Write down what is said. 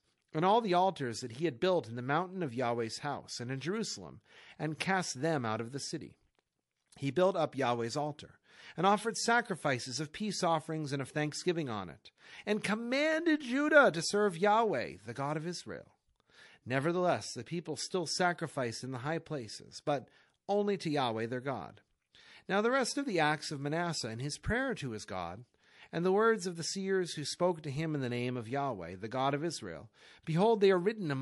and all the altars that he had built in the mountain of Yahweh's house and in Jerusalem, and cast them out of the city. He built up Yahweh's altar, and offered sacrifices of peace offerings and of thanksgiving on it, and commanded Judah to serve Yahweh, the God of Israel. Nevertheless, the people still sacrificed in the high places, but only to Yahweh their God. Now, the rest of the acts of Manasseh and his prayer to his God, and the words of the seers who spoke to him in the name of Yahweh, the God of Israel. Behold, they are written